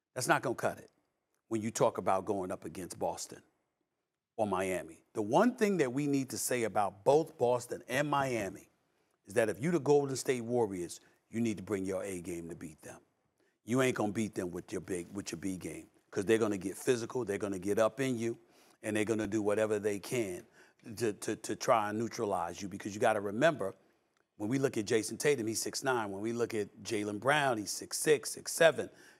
That's not going to cut it when you talk about going up against Boston or Miami. The one thing that we need to say about both Boston and Miami is that if you're the Golden State Warriors, you need to bring your A game to beat them. You ain't gonna beat them with your big with your B game because they're gonna get physical, they're gonna get up in you, and they're gonna do whatever they can to, to, to try and neutralize you. Because you gotta remember, when we look at Jayson Tatum, he's six nine. When we look at Jaylen Brown, he's six six, six seven.